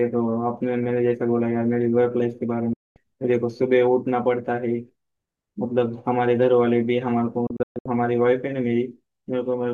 देखो आपने मैंने जैसा बोला यार मेरी वर्क लाइफ के बारे में देखो सुबह उठना पड़ता है मतलब हमारे घर वाले भी हमारे को मतलब हमारी वाइफ है ना मेरी मेरे को मेरे